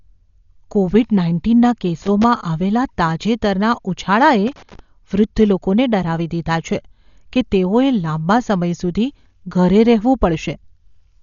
Covid નાઇન્ટીનના કેસોમાં આવેલા તાજેતરના ઉછાળાએ વૃદ્ધ લોકોને ડરાવી દીધા છે કે તેઓએ લાંબા સમય સુધી ઘરે રહેવું પડશે.